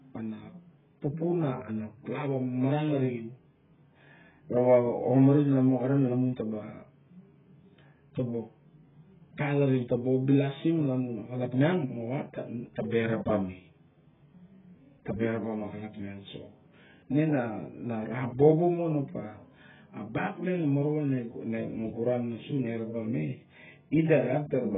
a na plana maran arixen rawa omarin lamo xaren lamun ne ta ba ta ba calarim ta ba o bilasim lamun axalap miang moxawata ba eraba me. taba eraba ma xalap miang so me na ra bobo mon opa. A pak miang e morawa na o guran o su nera ba me, ida iat da ra ba